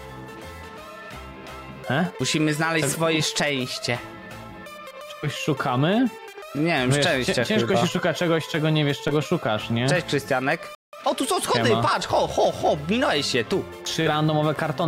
He? Musimy znaleźć tak. swoje szczęście. Czegoś szukamy? Nie wiem, wiesz, szczęście Ciężko chyba. się szuka czegoś, czego nie wiesz, czego szukasz, nie? Cześć, Krystianek. O, tu są schody, Siema. patrz, ho, ho, ho, minąłeś się, tu. Trzy randomowe kartony